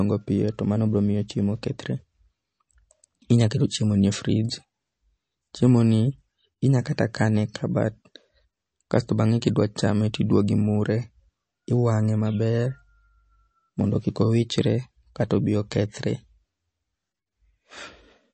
dongo piyo to mano bro miyo chiemo kethre. Inyaketo chiemo ni e frij, chiemo ni inya kata kane e kabat. Kasto bang'e kidwa chame tidwogimure, iwang'e maber mondo kik owichre kata obi okethre.